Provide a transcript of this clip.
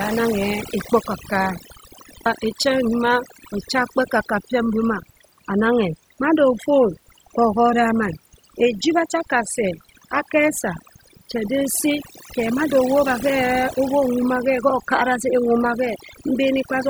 itoktama. Abenbeh ananghe